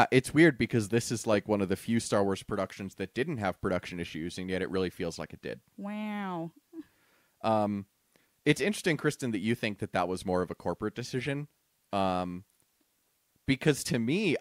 it's weird because this is like one of the few Star Wars productions that didn't have production issues, and yet it really feels like it did. Wow. Um, it's interesting, Kristen, that you think that that was more of a corporate decision. Um, because to me,